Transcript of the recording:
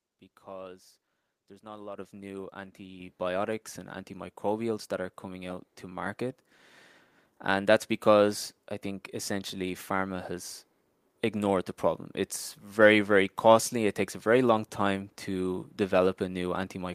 because there's not a lot of new antibiotics and antimicrobials that are coming out to market. And that's because I think essentially pharma has ignored the problem. It's very, very costly. It takes a very long time to develop a new